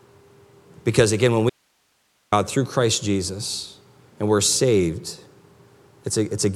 Because again, when we God through Christ Jesus and we're saved, it's a, it's a